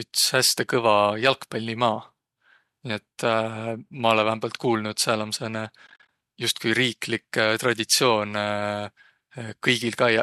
üts häste kõva jalgpallimaa. Nii et ma olõ vähämbält kuuldnuq, et sääl om sääne justkui riiklik traditsioon kõigil kaiaq